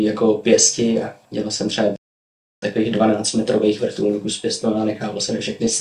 jako pěsti a dělal jsem třeba takových 12 metrových vrtulníků z pěstnou a nechával jsem je všechny